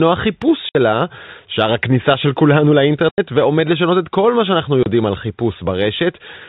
חיפוש שלה, שער הכניסה של כולנו לאינטרנט, ועומד לשנות את כל מה שאנחנו יודעים על חיפוש ברשת.